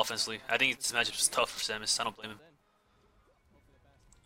offensively. I think this matchup is tough for Samus. I don't blame him.